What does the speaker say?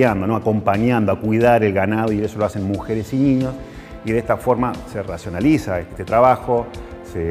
¿no? acompañando, a cuidar el ganado y eso lo hacen mujeres y niños y de esta forma se racionaliza este trabajo, se